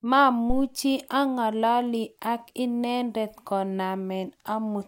mamuchi ang'alali ak inendet koname amut